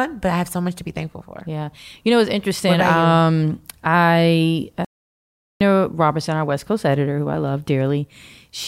on, but I have so much to be thankful for. Yeah, you know, it's interesting. Um, I Regina Robertson, our West Coast editor, who I love dearly,